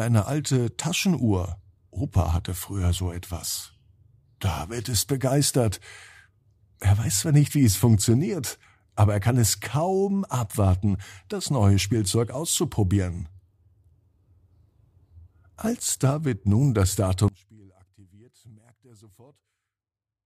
eine alte Taschenuhr. Opa hatte früher so etwas. David ist begeistert. Er weiß zwar nicht, wie es funktioniert, aber er kann es kaum abwarten, das neue Spielzeug auszuprobieren. Als David nun das Datumspiel aktiviert, merkt er sofort,